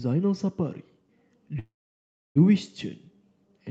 Zainal Sapari Louis Chen and